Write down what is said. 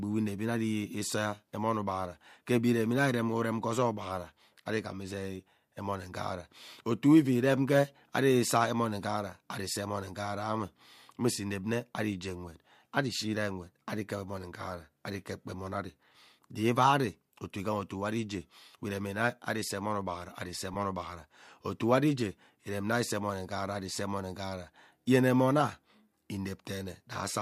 egbiwe inevi mma ari isaa emone ugbaghura ke egbi we iremi nnee ari irem ghoo ozoi ughaghara ireghame izei emone ughara otuowe ivi ren ghee ari isaa enmone ughara ari saa emone ugharawe mmisu inep mme ari igwee nwet ari ishire nwet ari ikep emone ughara ari ikep gba emon ari rikaa ari otuo igha otu wari ighee we inemia ari saa emone ugbaghara ari saa enwone ughaghara otu wari ghee we uniena ari sas emone nghara ari sas emone nghara yene ennon yene emona inep teene raa